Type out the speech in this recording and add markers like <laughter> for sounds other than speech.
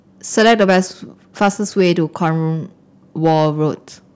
select the <unintelligible> fastest way to Cornwall Road